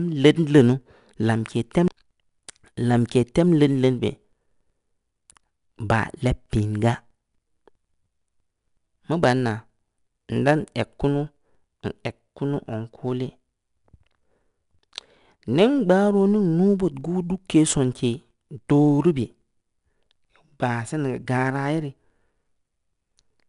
leudn leunu, lamke-lamke tem leudn leunu beh, baah leb piin gaa, mu baan yaa, nda n'eg kunu, n'eg kunu zong koole, neng gbaroo ning nuubood guu dugke sonke doo ruu beh, baa se nii geu gara ye rii,